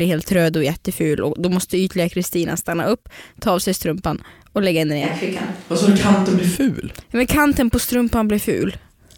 blir helt röd och jätteful och då måste ytliga Kristina stanna upp, ta av sig strumpan och lägga in den i jackfickan. Vad sa du, kanten blir ful? Ja, men kanten på strumpan blir ful.